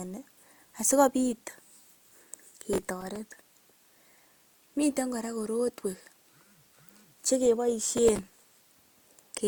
miani asikobit ketoret. Miten kora korotwek che keboisien